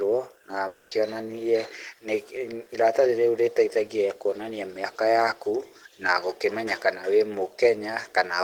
na makĩonanie, iratathi rĩu rĩteithagia kwonania mĩaka yaku na gũkĩmenya kana wĩmũKenya kana